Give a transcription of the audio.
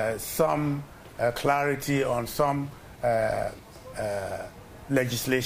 uh some uh, clarity on some uh, legislation,